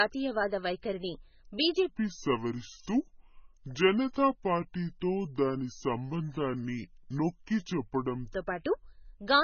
జాతీయవాద వైఖరిని బీజేపీ సవరిస్తూ జనతా పార్టీతో దాని సంబంధాన్ని నొక్కి చెప్పడంతో పాటు